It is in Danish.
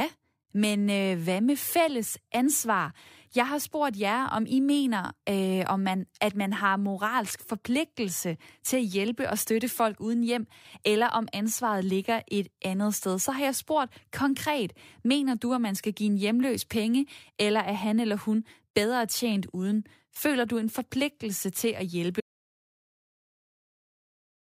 men øh, hvad med fælles ansvar? Jeg har spurgt jer, om I mener, øh, om man, at man har moralsk forpligtelse til at hjælpe og støtte folk uden hjem, eller om ansvaret ligger et andet sted. Så har jeg spurgt konkret, mener du, at man skal give en hjemløs penge, eller at han eller hun bedre tjent uden? Føler du en forpligtelse til at hjælpe?